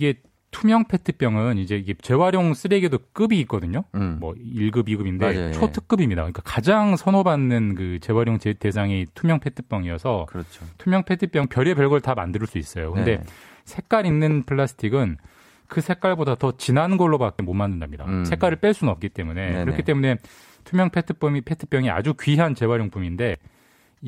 이게 투명 페트병은 이제 이게 재활용 쓰레기도 급이 있거든요. 음. 뭐 1급, 2급인데 맞아요, 예. 초특급입니다. 그러니까 가장 선호받는 그 재활용 대상이 투명 페트병이어서 그렇죠. 투명 페트병은 별의 별 걸 다 만들 수 있어요. 근데 네. 색깔 있는 플라스틱은 그 색깔보다 더 진한 걸로밖에 못 만든답니다. 음. 색깔을 뺄 수는 없기 때문에 네네. 그렇기 때문에 투명 페트병이 페트병이 아주 귀한 재활용품인데